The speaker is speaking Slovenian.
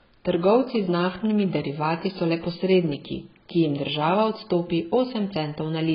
Trgovci z naftnimi derivati so le posredniki, ki jim država odstopi osem centov na